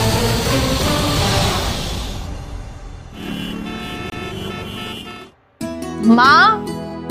माँ